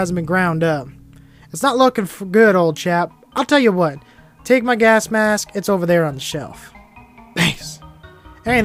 hasn't been ground up. It's not looking good, old chap. I'll tell you what. Take my gas mask. It's over there on the shelf. Thanks. Anything